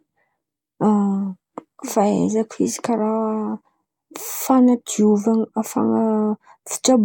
fahaizako izy karàha fan̈adiovan̈a, fan̈a-fitsaboan̈a.